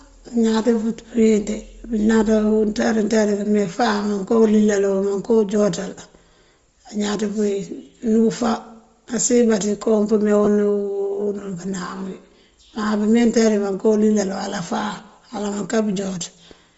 añaţ buţ pëwín de pënaţa nţari nţari këmee fáan manká ulilal o manká ujooţal añaţ pëwin. Unú fá nasiyën baţí koo pëmee unú wí kënak wí má pëmee nţari manko ulilal wala fáan wala manká bëjooţ